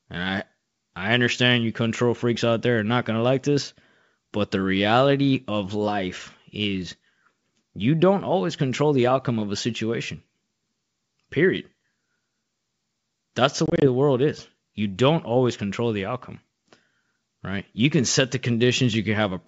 and I I understand you control freaks out there are not going to like this, but the reality of life is you don't always control the outcome of a situation. Period. That's the way the world is. You don't always control the outcome, right? You can set the conditions, you can have a